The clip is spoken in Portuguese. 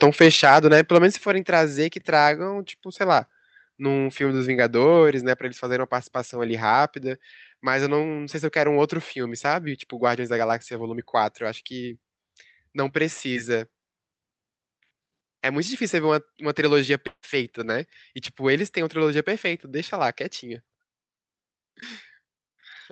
tão fechado, né? Pelo menos se forem trazer, que tragam, tipo, sei lá, num filme dos Vingadores, né? Pra eles fazerem uma participação ali rápida. Mas eu não, não sei se eu quero um outro filme, sabe? Tipo, Guardiões da Galáxia Volume Quatro, Eu acho que não precisa. É muito difícil você ver uma, uma trilogia perfeita, né? E, tipo, eles têm uma trilogia perfeita, deixa lá, quietinha.